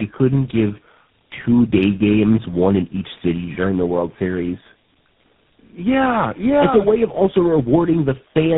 could, not give two day games, one in each city during the World Series. Yeah, yeah. It's a way of also rewarding the fans